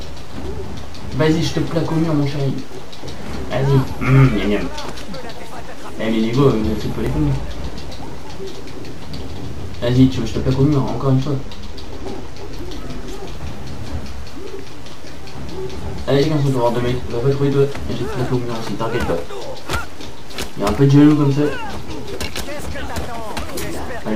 Vas-y, je te plaque au mur, mon chéri. Vas-y. Mmh, miam, miam. Eh, mais les gars, c'est pas les cons. Vas-y, tu veux, je te plaque au mur, encore une fois. Allez, je commencé de voir deux mecs. On va pas trouver deux. J'ai pris au mur aussi, t'inquiète pas. Il y a un peu de jaloux comme ça. Allez,